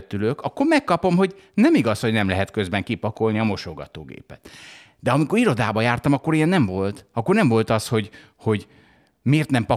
ülök, akkor megkapom, hogy nem igaz, hogy nem lehet közben kipakolni a mosogatógépet. De amikor irodába jártam, akkor ilyen nem volt. Akkor nem volt az, hogy, hogy miért nem